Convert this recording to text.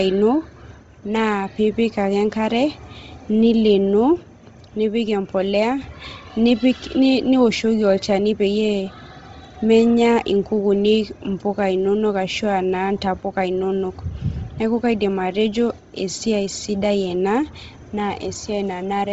ino naa piipik ake enkare, nileenoo, nipik embolea, niwoshoki olchani peyie menya inkuukuni imbuka inono ashu aa naa intapuka inonok. Neeku kaidim atejo esiai sidai ena, naa esiai nanare